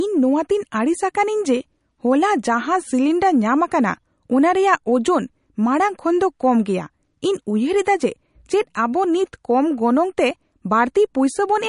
ᱤᱧ ᱱᱚᱣᱟ ᱛᱮᱧ ᱟᱹᱲᱤᱥ ᱟᱠᱟᱱᱟᱧ ᱡᱮ ᱦᱚᱞᱟ ᱡᱟᱦᱟᱸ ᱥᱤᱞᱤᱱᱰᱟᱨ ᱧᱟᱢ ᱟᱠᱟᱱᱟ ᱚᱱᱟ ᱨᱮᱭᱟᱜ ᱚᱡᱚᱱ ᱢᱟᱲᱟᱝ ᱠᱷᱚᱱ ᱫᱚ ᱠᱚᱢ ᱜᱮᱭᱟ ᱾ ᱤᱧ ᱩᱭᱦᱟᱹᱨ ᱮᱫᱟ ᱡᱮ ᱪᱮᱫ ᱟᱵᱚ ᱱᱤᱛ ᱠᱚᱢ ᱜᱚᱱᱚᱝ ᱛᱮ ᱵᱟᱹᱲᱛᱤ ᱯᱩᱭᱥᱟᱹ ᱵᱚᱱ